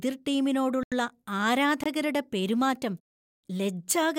എതിർ ടീമിനോടുള്ള ആരാധകരുടെ പെരുമാറ്റം ലജ്ജാകരമായിരുന്നു.